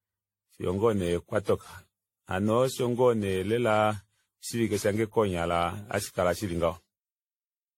Fiyo ngoo nee kwatoka hano osho ngoo nee lela oshivike shange konyala hashikala shili ngaho